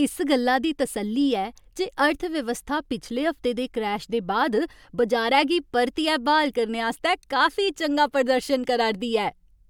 इस गल्ला दी तसल्ली ऐ जे अर्थव्यवस्था पिछले हफ्ते दे क्रैश दे बाद बजारै गी परतियै ब्हाल करने आस्तै काफी चंगा प्रदर्शन करा 'रदी ऐ।